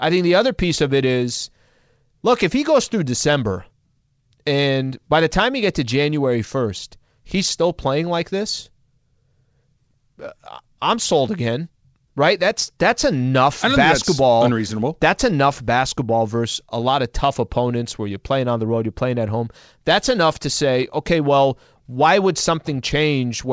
I think the other piece of it is Look, if he goes through December and by the time you get to January 1st, he's still playing like this, uh, I'm sold again. Right? That's that's enough basketball. That's unreasonable. That's enough basketball versus a lot of tough opponents where you're playing on the road, you're playing at home. That's enough to say, okay, well, why would something change